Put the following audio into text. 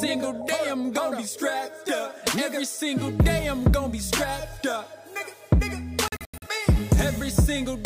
single single day I'm gonna be strapped up. Every single day I'm gonna be strapped up. Every single